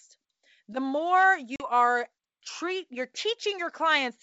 the more you are treat you're teaching your clients